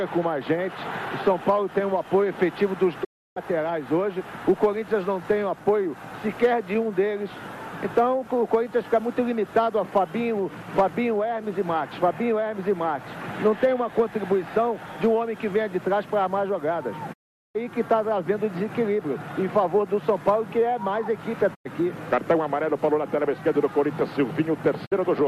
com mais gente. O São Paulo tem um apoio efetivo dos dois laterais hoje. O Corinthians não tem o apoio sequer de um deles. Então o Corinthians fica muito limitado a Fabinho, Fabinho Hermes e Matos. Fabinho Hermes e Matos. Não tem uma contribuição de um homem que venha de trás para armar jogadas. aí que está havendo desequilíbrio em favor do São Paulo, que é mais equipe até aqui. Cartão amarelo para o lateral esquerdo do Corinthians, Silvinho, terceiro do